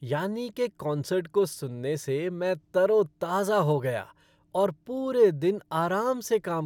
Yanni के concert को सुनने से मैं तरो ताज़ा हो गया और पूरे दिन आराम से काम